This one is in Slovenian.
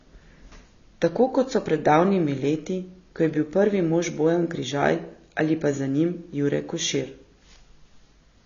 Tako kot so pred davnimi leti, ko je bil prvi mož Bojan Križaj, ali pa za njim Jure Košir.